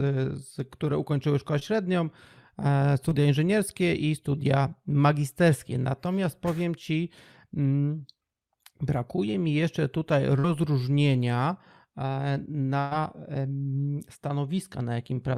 z, z które ukończyły szkołę średnią, e, studia inżynierskie i studia magisterskie. Natomiast powiem Ci, mm, brakuje mi jeszcze tutaj rozróżnienia e, na e, stanowiska, na jakim